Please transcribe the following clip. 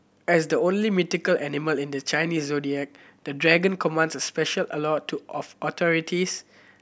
as the only mythical animal in the Chinese Zodiac the Dragon commands a special allure to of authorities